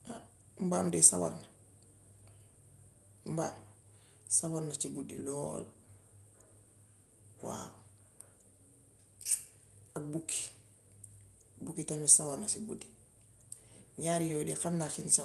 mbaam de sawar na. Mbaam, sawar na si guddi lool. Waaw. Ak bukki. Bukki tamit sawar na ci guddi, ñaar yooyu de moom xam naa seen